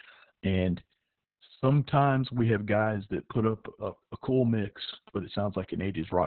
And sometimes we have guys that put up a, a cool mix, but it sounds like an 80s rock